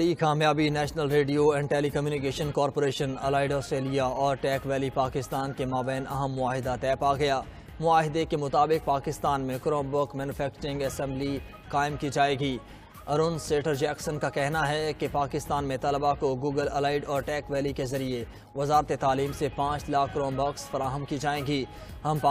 बड़ी कामयाबी national radio and telecommunication corporation allied Australia और टैक वैली पाकिस्तान के माबेन अहम माहिदा तय पा गया माहदे के मुताबिक पाकिस्तान में क्रोमबुक मैनुफैक्चरिंग असम्बली कायम की जाएगी अरुण सेटर जैक्सन का कहना है कि पाकिस्तान में तलबा को गूगल अलाइड और टैक वैली के ज़रिए वजारत तालीम से पाँच लाख क्रोम बॉक्स फराहम की जाएंगी हम